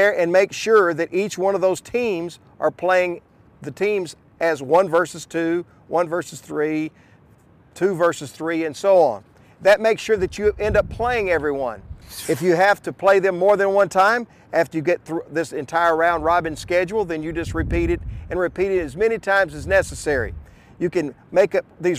there and make sure that each one of those teams are playing the teams as one versus two, one versus three, two versus three, and so on. That makes sure that you end up playing everyone. If you have to play them more than one time, after you get through this entire round robin schedule, then you just repeat it and repeat it as many times as necessary. You can make up these